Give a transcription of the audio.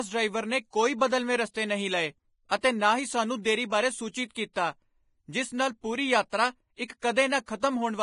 driver ਨੇ ਕੋਈ ਬਦਲਵੇਂ ਰਸਤੇ ਨਹੀਂ ਲਏ ਅਤੇ ਨਾ ਹੀ ਸਾਨੂੰ ਦੇਰੀ ਬਾਰੇ ਸੂਚਿਤ ਕੀਤਾ, ਜਿਸ ਨਾਲ ਪੂਰੀ ਯਾਤਰਾ ਇੱਕ ਕਦੇ ਨਾ ਖ਼ਤਮ ਹੋਣ